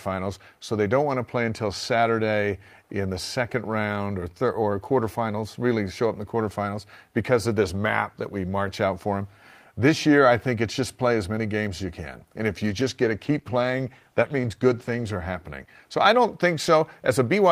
so they don't want to play until Saturday in the second round or, thir- or quarterfinals, really show up in the quarterfinals because of this map that we march out for them. This year, I think it's just play as many games as you can. And if you just get to keep playing, that means good things are happening. So I don't think so. As a BYU